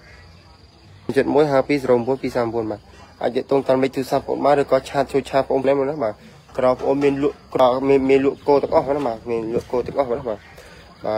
071 5209 239បាទអាចយកតុងតាមលេខទូរស័ព្ទបងបានឬក៏ឆាតជួយឆាតបងដែរបងណាបាទក្រោបងមានលក់ក្មានមានលក់គោទាំងអស់ណាបាទមានលក់គោទាំងអស់ណាបាទបា